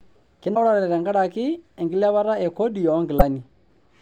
Kinaurate tenkaraki enkilepata e kodi oo nkilani.